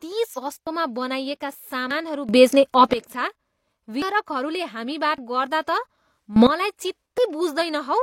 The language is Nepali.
सस्तोमा बनाइएका सामानहरू बेच्ने अपेक्षा वितरकहरूले हामीबाट गर्दा त मलाई चित्तै बुझ्दैन हौ।